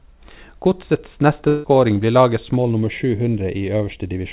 Godsets neste scoring blir lagets mål nummer 700 i øverste divisjon.